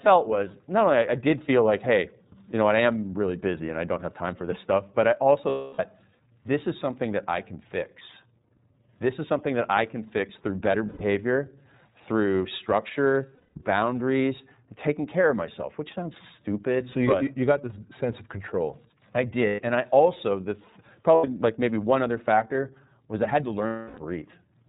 felt was not only I, I did feel like, hey, you know what, I am really busy and I don't have time for this stuff, but I also thought, this is something that I can fix this is something that I can fix through better behavior, through structure, boundaries, taking care of myself, which sounds stupid. So you, you got this sense of control. I did. And I also, the th- probably like maybe one other factor was I had to learn breathe.